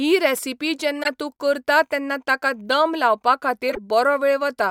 ही recipe जेन्ना तूं करता तेन्ना ताका दम लावपा खातीर बरो वेळ वता.